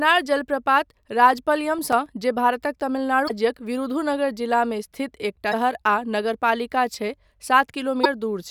जलप्रपात राजपलयमसँ, जे भारतक तमिलनाडु राज्यक विरुधुनगर जिलामे स्थित एकटा शहर आ नगरपालिका छै, सात किलोमीटर दूर